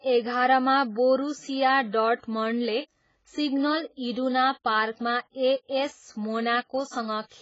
एघारमा, Borussia डर्टमन्डले Signal Iduna पार्कमा AS मोनाकोसँग